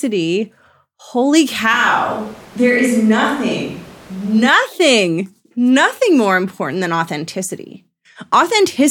Holy cow, there is nothing, nothing, nothing more important than authenticity. Authenticity